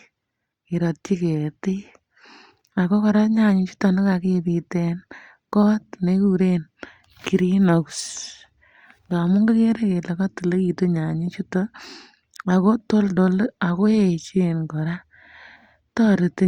ngerityi ketik ago koraa nyanyik chuton kokakibuten kot ne kikuren green house tamun kigere kele kotililekitun nyanyik chuton ago toldol ,ago echen koraa, toreti